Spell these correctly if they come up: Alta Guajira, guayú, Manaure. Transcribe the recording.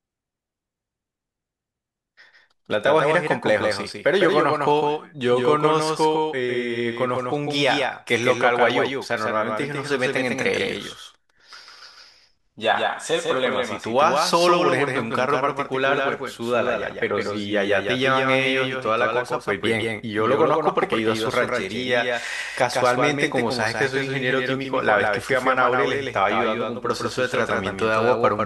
La Alta Guajira es complejo, sí, pero yo conozco, yo conozco, eh, conozco un guía que es local guayú. O sea, normalmente ellos no se meten entre ellos. Ya, ese es el problema. Si tú vas solo, por ejemplo, en un carro particular, bueno, súdala ya. Pero si allá te llevan ellos y toda la cosa, pues bien. Y yo lo conozco porque he ido a su ranchería. Casualmente, como sabes que soy ingeniero químico, la vez que fui a Manaure les estaba ayudando con un proceso de tratamiento de agua para